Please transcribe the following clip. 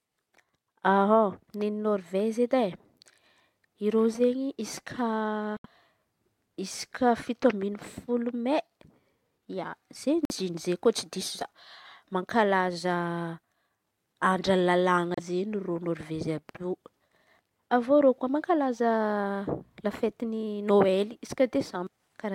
Neny Norvezy edy e! Ireo izen̈y iska iska fito ambifolo mey, ia izen̈y izy in̈y zay koa tsy diso za mankalaza andro lalana izen̈y ireo Norvezy àby io. Avy eo koa reo mankalaza lafety ny nôely isaky desambra